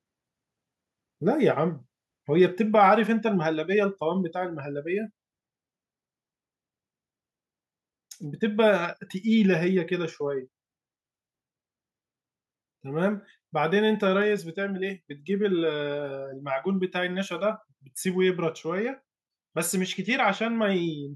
لا يا عم هي بتبقى عارف انت المهلبية القوام بتاع المهلبية بتبقى تقيلة هي كده شوية تمام بعدين انت يا ريس بتعمل ايه بتجيب ال- المعجون بتاع النشا ده بتسيبه يبرد شوية بس مش كتير عشان ما